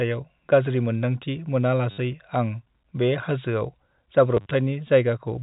सायाव गाज्रि मोन्दांथि मोनालासै आं बे हाजोआव जाब्रबथायनि जायगाखौ